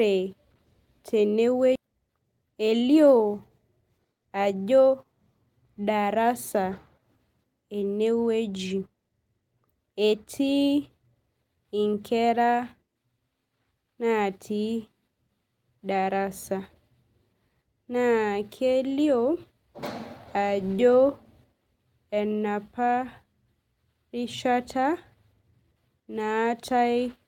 tenweji elioo ajo darasa enwueji etii nkera naatii darasa naa kelioo ajo enapa rishata naatai